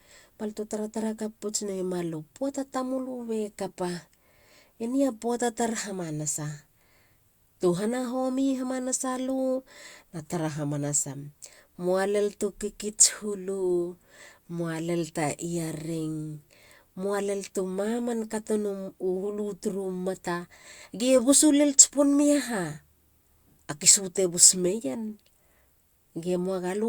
balte taratara kap pouts neiemalu. poata tamulu be kapa. eni a poata tar hamanasa. Tuhana homi hamanasa lu. na tara hamanasam. mualel tu kikits hulu. mualel ta ear ring. mualel tu maman katonu hulu turu mata. ge bus len tspon mei a ha?A kisu te bus meien? Mua. galu